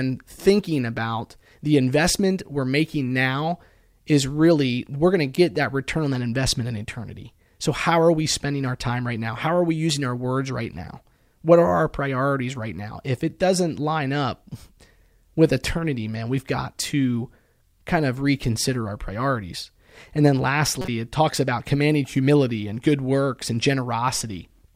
thinking about the investment we're making now is really, we're going to get that return on that investment in eternity. So, how are we spending our time right now? How are we using our words right now? what are our priorities right now? If it doesn't line up with eternity, man, we've got to kind of reconsider our priorities. And then lastly, it talks about commanding humility and good works and generosity.